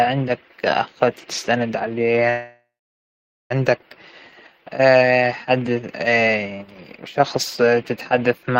عنده اخ ما ما بيطيح ما بي بيحصل دايماً اللى يسنده